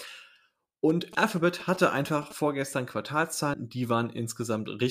Und Alphabet hatte einfach vorgestern Quartalszahlen, die waren insgesamt